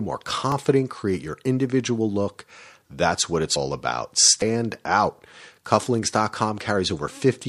more confident, create your individual look. That's what it's all about. Stand out. Cufflinks.com carries over 58